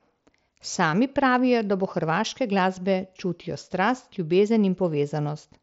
Sami pravijo, da do hrvaške glasbe čutijo strast, ljubezen in povezanost.